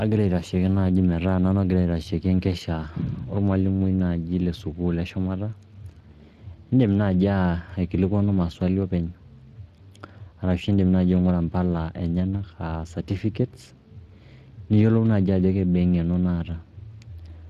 agira aitashiki naai metaa nanu ogira aitashiki enkesha ormwalimui naaji le sukuul eshumata, indim naaji aikilikwanu maswali openy arashu indim nai aing'ra mpala enyenak aa certificates niyiolou naaji ajo kebaa eng'eno nataa